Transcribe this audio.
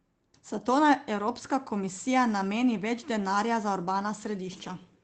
Zato naj Evropska komisija nameni več denarja za urbana središča.